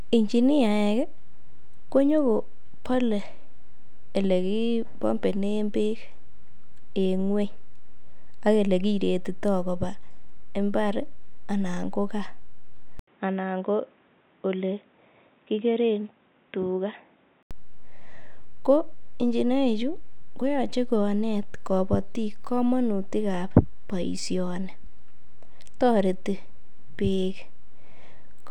Injiniaek konyokobole ele kipambenen beek en ng'weny ak ele kiretito koba imbar anan ko ole kigeren tuga. Ko injiniachu ko yoche konet kabotik komonutik ab boisioni toreti beek